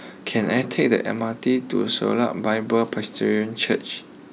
can I take the M R T to Shalom Bible Presbyterian Church